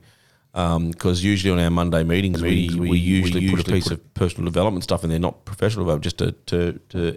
because um, usually on our Monday meetings we we usually put a piece of personal development stuff in there, not professional development, just to to, to